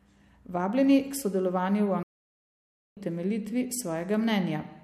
Vabljeni k sodelovanju v utemeljitvi svojega mnenja.